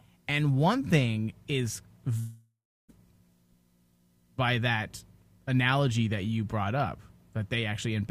And one thing is very by that analogy that you brought up that they actually